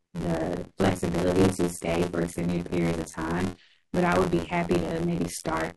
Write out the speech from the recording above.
the flexibility to stay for extended periods of time, but I would be happy to maybe start